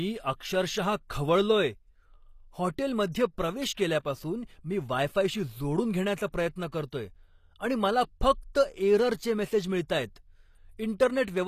अक्षरशहा खवळलोय! हॉटेलमध्ये प्रवेश केल्यापासून मी वाय फायशी जोडून घेण्याचा प्रयत्न करतोय आणि मला फक्त एररचे मेसेज मिळतायत. इंटरनेट